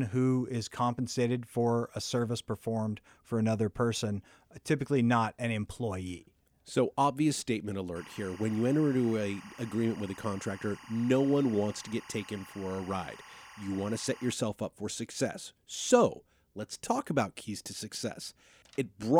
who is compensated for a service performed for another person, typically not an employee. So, obvious statement alert here. When you enter into a agreement with a contractor, no one wants to get taken for a ride. You want to set yourself up for success. So, let's talk about keys to success. At broad